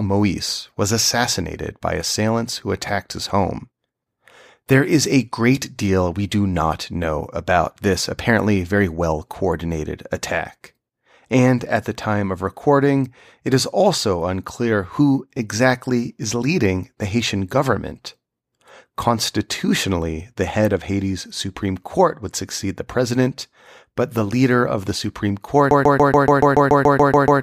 Moïse, was assassinated by assailants who attacked his home. There is a great deal we do not know about this apparently very well coordinated attack. And at the time of recording, it is also unclear who exactly is leading the Haitian government constitutionally, the head of Haiti's Supreme Court would succeed the president, but the leader of the Supreme Court